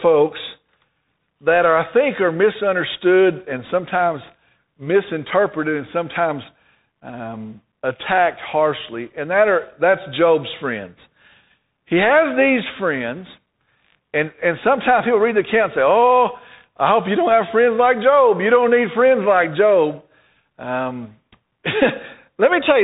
folks that are, I think are misunderstood and sometimes misinterpreted and sometimes um, attacked harshly, and that are that's Job's friends. He has these friends and, and sometimes people read the account and say, Oh, I hope you don't have friends like Job. You don't need friends like Job. Um, let me tell you